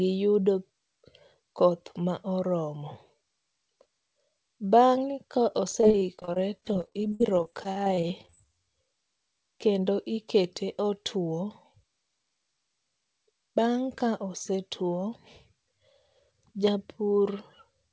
Kagiyudo koth ma oromo bang'e ka ose ikor to ibiro kaye kendo ikete otuo. Bang' ka osetuo, japur